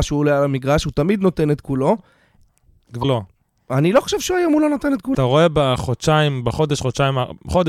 שהוא עולה על המגרש, הוא תמיד נותן את כולו. כבר לא. אני לא חושב שהיום הוא לא נותן את כולו. אתה רואה בחודשיים, בחודש, חודשיים, חודש